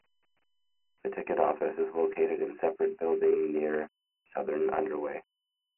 The ticket office is located in separate building near southern underway.